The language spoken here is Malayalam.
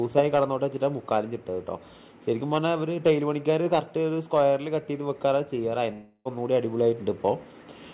ലൂസായി കടന്നോട്ട് വെച്ചിട്ടാണ് മുക്കാലഞ്ച് ഇട്ടത് കേട്ടോ ശരിക്കും പറഞ്ഞാൽ അവർ ടൈൽ പണിക്കാർ കറക്റ്റ് ഒരു സ്ക്വയറിൽ കട്ട് ചെയ്ത് വെക്കാറാണ് ചെയ്യാറ് ഒന്നുകൂടി അടിപൊളിയായിട്ടുണ്ട് ഇപ്പോൾ